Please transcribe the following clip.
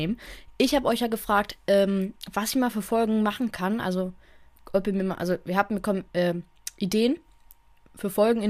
Ich habe euch ja gefragt, ähm, was ich mal für Folgen machen kann. Also, ob ihr mir mal, also, wir haben bekommen äh, Ideen für Folgen in